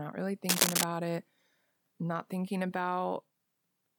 not really thinking about it. I'm not thinking about